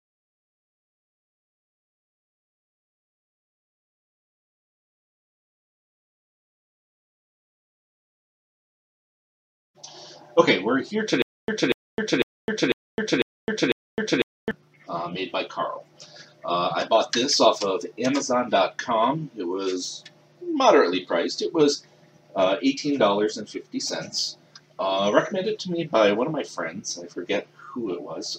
Okay, we're here today uh, made by Carl. Uh, I bought this off of Amazon.com. It was moderately priced. It was uh, $18.50. Uh, recommended to me by one of my friends. I forget who it was.